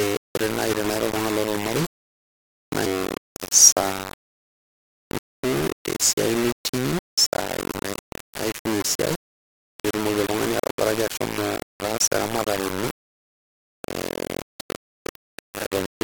ore nai tenaa ira oltungani loota ormarei naa esaa nipuku tesiai nitii, isai naishunye esiai petumoki oltungani atoboraki ahomo ataasa eramatare ino eton